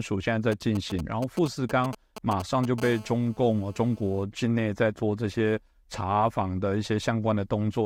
署，现在在进行。然后，富士康马上就被中共啊中国境内在做这些查访的一些相关的动作。